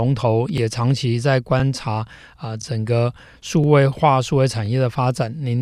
龙头，也长期在观察啊整个数位化、数位产业的发展。您